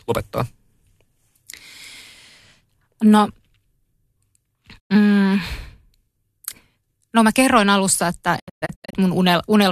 lopettaa? No, mm, no mä kerroin alussa, että, että, että, että mun unelma